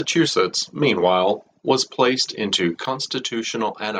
Massachusetts, meanwhile, was placed into constitutional